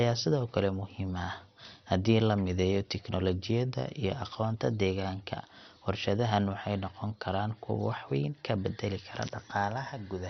ayaa sidoo kale muhiim ah. Haddii la mideeyo teknoolojiyadda iyo aqoonta deegaanka, warshadahan waxay noqon karaan kuwo wax weyn ka beddeli kara dhaqaalaha gudaha.